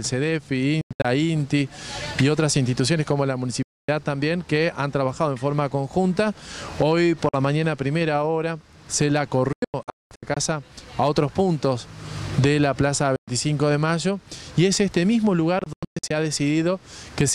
CEDEFI, INTA, INTI y otras instituciones como la municipalidad también que han trabajado en forma conjunta. Hoy por la mañana primera hora se la corrió a esta casa a otros puntos de la Plaza 25 de Mayo y es este mismo lugar donde se ha decidido que se